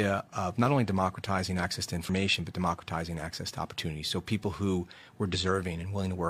of not only democratizing access to information, but democratizing access to opportunities. So people who were deserving and willing to work